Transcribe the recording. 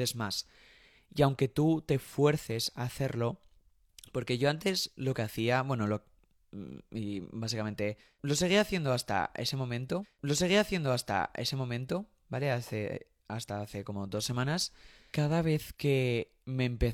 puedes más. Y aunque tú te fuerces a hacerlo, porque yo antes lo que hacía, bueno, lo, mm, y básicamente lo seguía haciendo hasta ese momento, ¿vale? Hace, hasta hace como dos semanas. Cada vez que me